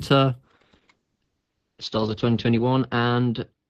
Jota, Stars of 2021, and